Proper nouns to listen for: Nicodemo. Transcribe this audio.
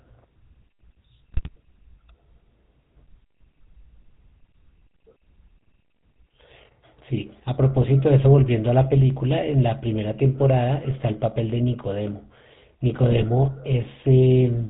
Sí, a propósito de eso, volviendo a la película, en la primera temporada está el papel de Nicodemo. Nicodemo es, eh,